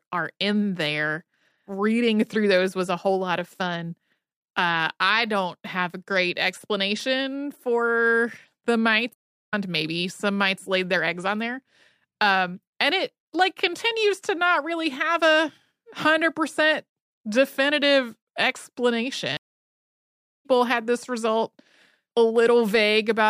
are in there. Reading through those was a whole lot of fun. Uh, I don't have a great explanation for the mites beyond maybe some mites laid their eggs on there. Um, and it like continues to not really have a 100% definitive explanation, people had this result, a little vague about